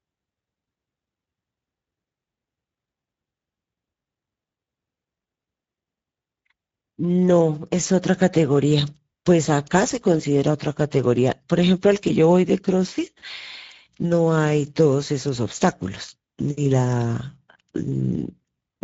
No, es otra categoría. Pues acá se considera otra categoría. Por ejemplo, al que yo voy de CrossFit, no hay todos esos obstáculos. Ni la... mm,